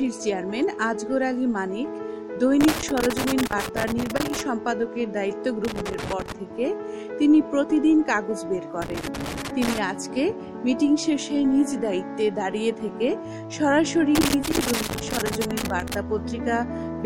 chairman Azgar Ali Manik দৈনিক সরজমিন বার্তার নির্বাহী সম্পাদকের দায়িত্ব গ্রহণের পর থেকে তিনি প্রতিদিন কাগজ বের করেন তিনি আজকে মিটিং শেষে নিজ দায়িত্বে দাঁড়িয়ে থেকে সরাসরি নিজে দৈনিক সরজমিন বার্তা পত্রিকা